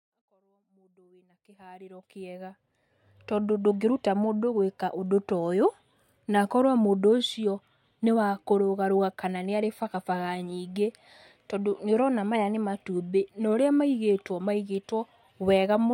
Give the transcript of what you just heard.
akorwo mũndũ wĩna kĩhaarĩro kĩega, tondũ ndũngĩruta mũndũ gwĩka ũndũ ta ũyũ na akorwo mũndũ ũcio nĩ wa kũrũgarũga kana nĩ arĩ bagabaga nyingĩ. Tondũ nĩ ũrona maya nĩ matumbĩ na ũrĩa maigĩtwo maigĩtwo wega